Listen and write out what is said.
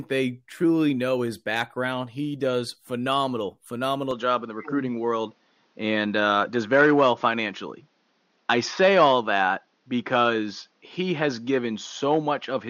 they truly know his background. He does phenomenal, phenomenal job in the recruiting mm-hmm. world and uh, does very well financially. I say all that because he has given so much of